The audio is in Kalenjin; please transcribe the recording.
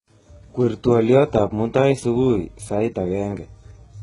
Kwer twoliotab mutai subui sait agenge